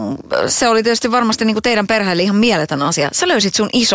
se oli tietysti varmasti niin kuin teidän perheelle ihan mieletön asia. Sä löysit sun